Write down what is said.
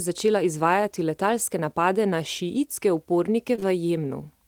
začela izvajati letalske napade na šiitske upornike v Jemnu.